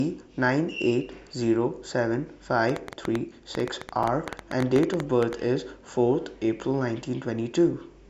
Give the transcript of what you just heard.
T nine eight Zero seven five three six R and Date of birth IS Fourth April nineteen twenty two